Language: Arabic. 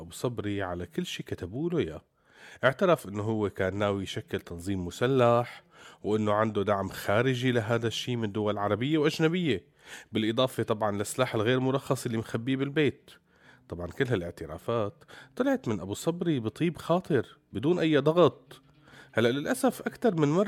أبو صبري على كل شي كتبوا له إياه اعترف انه هو كان ناوي يشكل تنظيم مسلح وانه عنده دعم خارجي لهذا الشيء من دول عربيه واجنبيه بالاضافه طبعا للسلاح الغير مرخص اللي مخبيه بالبيت طبعا كل هالاعترافات طلعت من أبو صبري بطيب خاطر بدون أي ضغط هلا للاسف اكثر من مره